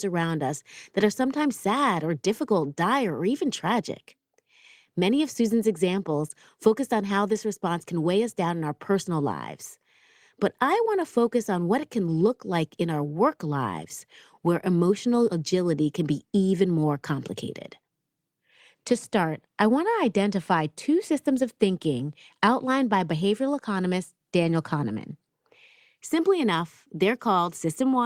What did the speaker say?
around us that are sometimes sad or difficult, dire, or even tragic. Many of Susan's examples focused on how this response can weigh us down in our personal lives. But I want to focus on what it can look like in our work lives, where emotional agility can be even more complicated. To start, I want to identify two systems of thinking outlined by behavioral economist Daniel Kahneman. Simply enough, they're called System